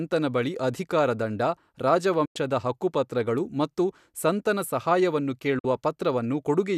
ಸಂತನ ಬಳಿ ಅಧಿಕಾರ ದಂಡ, ರಾಜವಂಶದ ಹಕ್ಕುಪತ್ರಗಳು ಮತ್ತು ಸಂತನ ಸಹಾಯವನ್ನು ಕೇಳುವ ಪತ್ರವನ್ನು ಕೊಡುಗೆಯಾಗಿ